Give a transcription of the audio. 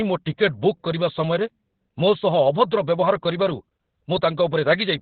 ମୋ ticket book କରିବା ସମୟରେ ମୋ ସହ ଅଭଦ୍ର ବ୍ୟବହାର କରିବାରୁ ମୁଁ ତାଙ୍କ ଉପରେ ରାଗି